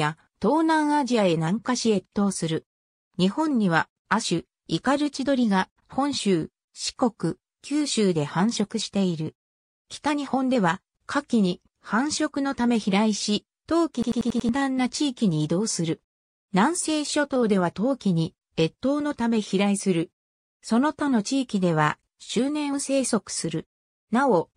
や東南アジアへ南下し越冬する。日本には、亜種、イカルチドリが本州、四国、九州で繁殖している。北日本では、夏季に繁殖のため飛来し、冬季暖な地域に移動する。南西諸島では冬季に越冬のため飛来する。その他の地域では周年生息する。なお、